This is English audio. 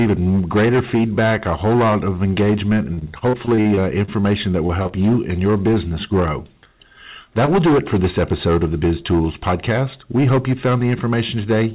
even greater feedback, a whole lot of engagement, and hopefully uh, information that will help you and your business grow. That will do it for this episode of the Biz Tools podcast. We hope you found the information today